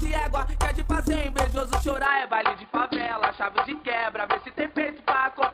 de égua, quer é de fazer invejoso chorar. É baile de favela, chave de quebra. Vê se tem peito pra